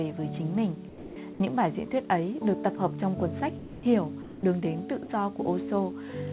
về với chính mình. Những bài diễn thuyết ấy được tập hợp trong cuốn sách Hiểu, đường đến tự do của Oso